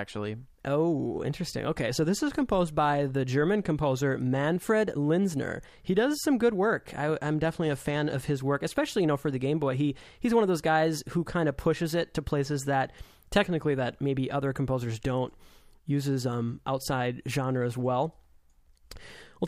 actually. Oh, interesting. Okay, so this is composed by the German composer Manfred Linzner. He does some good work. I, am definitely a fan of his work, especially you know for the Game Boy. He he's one of those guys who kind of pushes it to places that technically that maybe other composers don't uses um, outside genre as well. Let's